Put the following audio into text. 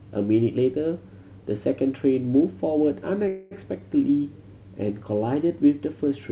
a minute later the second train moved forward unexpectedly and collided with the first